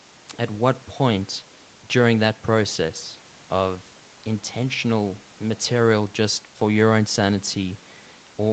At what point during that process of intentional material just for your own sanity or